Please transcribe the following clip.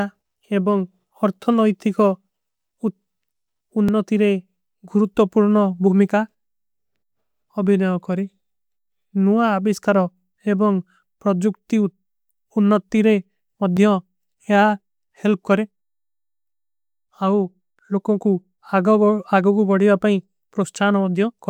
ଏବଂଗ। ହର୍ଥନାଇତୀ କୋ ଉନ୍ନତୀରେ ଘୁରୁତ ପୁର୍ଣ ଭୁମିକା। ଅବିନେଵ କରେ ନୂଆ ଆବିଶକରଣ ଏବଂଗ ପ୍ରଜୁକ୍ତି। ଉନ୍ନତୀରେ ମଦ୍ଯାଂ ହେହା ହେଲ୍ପ କରେ ଆଓ ଲୋକୋଂ କୋ। ଆଗୋ କୋ ବଡିଯା ପାଇଂ ପ୍ରସ୍ଚାନ ହୋ ଦିଯୋ